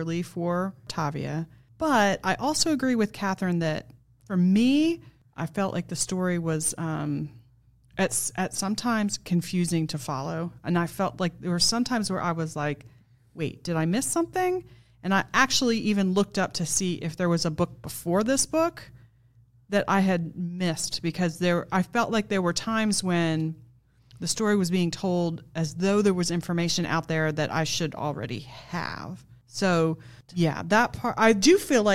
for Tavia. But I also agree with Catherine that for me, I felt like the story was um, at, at sometimes confusing to follow. And I felt like there were sometimes where I was like, wait, did I miss something? And I actually even looked up to see if there was a book before this book that I had missed because there I felt like there were times when the story was being told as though there was information out there that I should already have. So, yeah, that part I do feel like